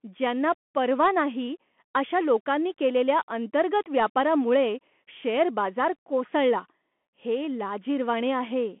ज्यांना पर्वा नाही अशा लोकांनी केलेल्या अंतर्गत व्यापारामुळे शेअर बाजार कोसळला, हे लाजिरवाणे आहे.